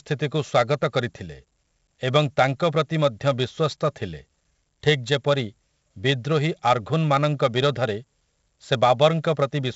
ଉପସ୍ଥିତିକୁ ସ୍ୱାଗତ କରିଥିଲେ ଏବଂ ତାଙ୍କ ପ୍ରତି ମଧ୍ୟ ବିଶ୍ୱସ୍ତ ଥିଲେ ଠିକ୍ ଯେପରି ବିଦ୍ରୋହୀ ଆର୍ଘୁନ୍‌ମାନଙ୍କ ବିରୋଧରେ ସେ ବାବର୍‌ଙ୍କ ପ୍ରତି